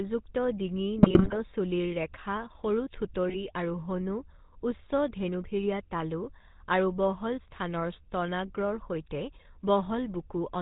জালযুক্ত ডিঙি নিম্ন চুলিৰ ৰেখা সৰু থুঁতৰি আৰু হনু উচ্চ ধেনুভিৰীয়া তালু আৰু বহল স্থানৰ স্তনাগ্ৰৰ সৈতে বহল বুকু